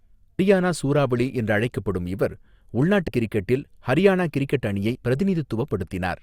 ஹரியானா சூறாவளி' என்று அழைக்கப்படும் இவர், உள்நாட்டு கிரிக்கெட்டில் ஹரியானா கிரிக்கெட் அணியை பிரதிநிதித்துவப்படுத்தினார்.